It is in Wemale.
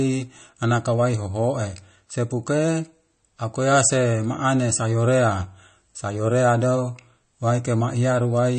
ana ka waihoho'e sepuke ako ya se maanen sayorea sayorea dao waikemaiaru wai